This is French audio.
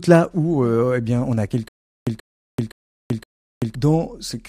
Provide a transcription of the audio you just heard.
là où, eh bien, on a quelque dans ce